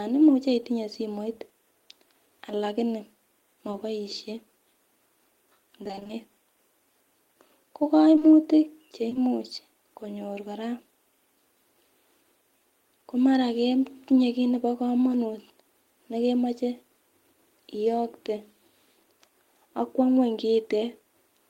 imuche itinye simoit lakini moboishe internet ko koimutik cheimuch konyor kora komara ketinye kit nebo komonut nekemoche iyokte ak kwo ngweny kitet,